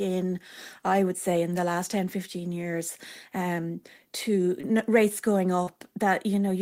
in I would say in the last 10 15 years um to rates going up that you know